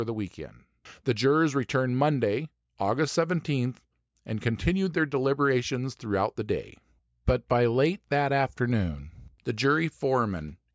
the weekend. The jurors returned Monday August 17th and continued their deliberations throughout the day. But by late that afternoon, the jury foreman